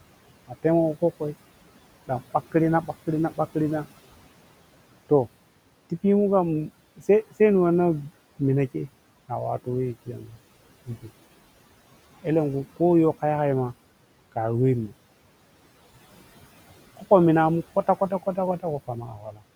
ma temiwo khu khei ma ɓakrina ɓakrina ɓakrina to ti pimu khan sai ni wanna minah khei a wattu weh mikheu alenkhu kho yoh kha yagai ma kharuwe mun khokka minah mun kwata kwata kwata kwata khokko ma ci walam